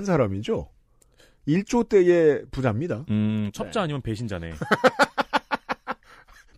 사람이죠. 1조 대의 부자입니다. 음, 네. 첩자 네. 아니면 배신자네.